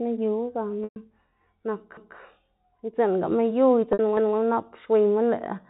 knu yu gana nak idziꞌngama yu idziꞌngama nap xwiyma lëꞌ